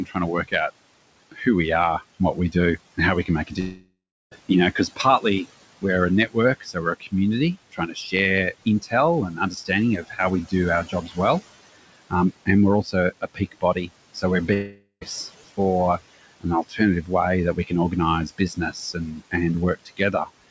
trying to work out who we are, what we do, and how we can make a You know, because partly we're a network, so we're a community trying to share intel and understanding of how we do our jobs well. Um, and we're also a peak body. So we're being voice for an alternative way that we can organize business and, and work together.